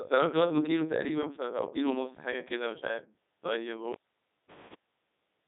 انا قلت وزنه كيلو تقريبا ف... او كيلو ونص حاجه كده مش عارف طيب قول